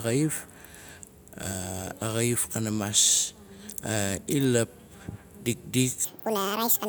xaif, xaif kana maas i lap, dikdik kuna rais